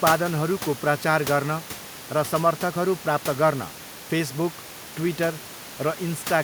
उत्पादनहरूको प्रचार गर्न र समर्थकहरू प्राप्त गर्न फेसबुक, ट्विटर र